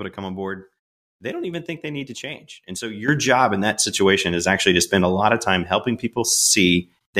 to come on board. They don't even think they need to change. And so your job in that situation is actually to spend a lot of time helping people see